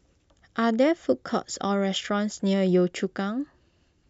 are there food courts or restaurants near Yio Chu Kang